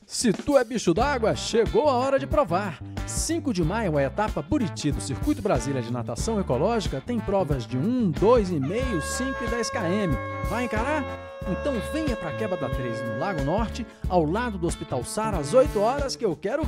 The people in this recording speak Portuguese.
Se tu é bicho d'água, chegou a hora de provar! 5 de maio, é a etapa Buriti do Circuito Brasília de Natação Ecológica tem provas de 1, 2,5, 5 e 10 km. Vai encarar? Então venha para a Queba da 13, no Lago Norte, ao lado do Hospital Sara, às 8 horas que eu quero